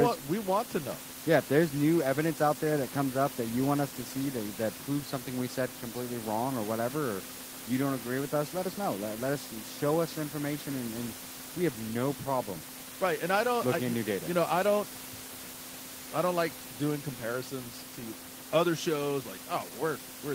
want we want to know. Yeah, if there's new evidence out there that comes up that you want us to see that, that proves something we said completely wrong or whatever, or you don't agree with us, let us know. Let, let us show us information, and, and we have no problem. Right, and I don't I- Looking at new data. You know, I don't I don't like doing comparisons to other shows like oh we're we're